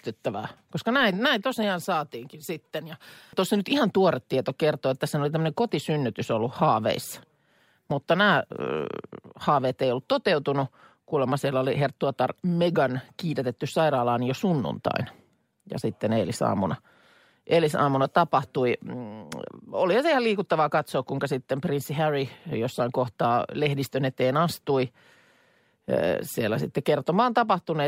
hämmästyttävää, koska näin, näin tosiaan saatiinkin sitten. Ja tuossa nyt ihan tuore tieto kertoo, että tässä oli tämmöinen kotisynnytys ollut haaveissa. Mutta nämä äh, haaveet ei ollut toteutunut. Kuulemma siellä oli herttuatar Megan kiidätetty sairaalaan jo sunnuntain ja sitten eilisaamuna – eilisaamuna tapahtui. Mm, oli se ihan liikuttavaa katsoa, kuinka sitten prinssi Harry jossain kohtaa lehdistön eteen astui siellä sitten kertomaan tapahtuneista.